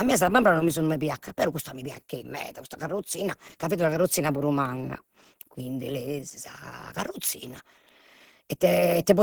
mie sas bambolas non mi sun mai piachidas però custa mi piacheit meda custa carrozzina, ca fit una carrozzina puru manna, quindi leesi sa carrozzina e ite ite